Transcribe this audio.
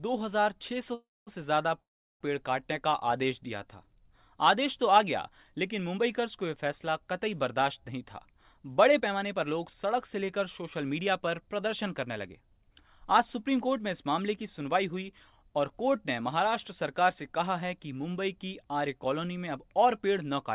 2600 से ज्यादा पेड़ काटने का आदेश दिया था आदेश तो आ गया लेकिन मुंबईकर्स को यह फैसला कतई बर्दाश्त नहीं था बड़े पैमाने पर लोग सड़क से लेकर सोशल मीडिया पर प्रदर्शन करने लगे आज सुप्रीम कोर्ट में इस मामले की सुनवाई हुई और कोर्ट ने महाराष्ट्र सरकार से कहा है कि मुंबई की आर्य कॉलोनी में अब और पेड़ न